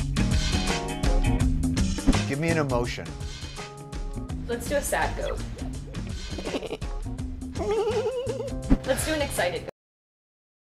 Give me an emotion. Let's do a sad goat. Let's do an excited